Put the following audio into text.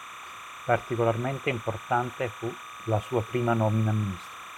Particolarmente importante fu la sua prima nomina a ministro.